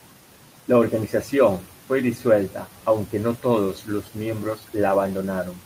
La organización fue disuelta, aunque no todos los miembros la abandonaron.